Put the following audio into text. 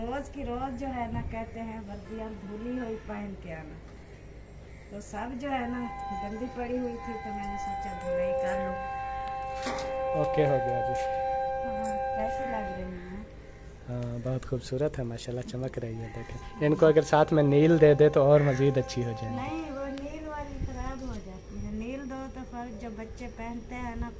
रोज़ की रोज़ जो है ना कहते हैं वर्दियाँ धुली हुई पहन के आना तो सब जो है ना गंदी पड़ी हुई थी तो मैंने सोचा धुलाई कर लूँ ओके हो गया जी हाँ, कैसी लग रही है हाँ, बहुत खूबसूरत है माशाल्लाह चमक रही है देखें इनको अगर साथ में नील दे दे तो और मज़ीद अच्छी हो जाएगी नहीं वो नील वाली ख़राब हो जाती है नील दो तो फर्क जब बच्चे पहनते हैं ना